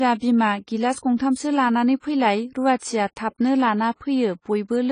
बिमा गिलास गंथामसो लानानै फैलाय रूवाथिया थाबनो लाना फैयो बयबो